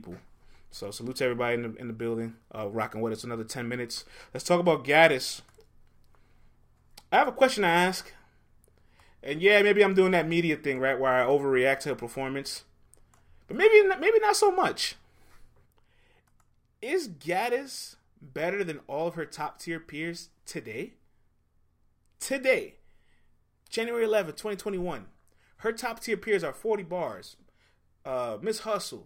So salute to everybody in the, in the building. Uh, rocking with us another 10 minutes. Let's talk about Gaddis. I have a question to ask. And yeah, maybe I'm doing that media thing, right, where I overreact to a performance. But maybe maybe not so much. Is Gaddis better than all of her top tier peers today? Today, January eleventh, twenty 2021, her top tier peers are 40 bars, uh, Miss Hustle,